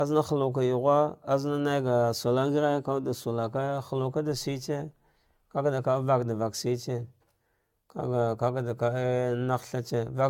azma hulka yughu azna naifa salaniggare kuwuɗe sulakaja hulka da shitse ka kava ka vaɗavak shitse kakada ka ngh thatsa